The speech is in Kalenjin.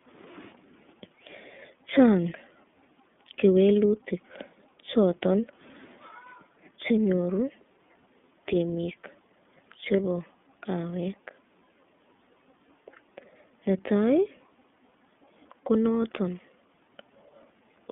Chang kewelutik choton chenyoru temik chebo kawek, netai ko noton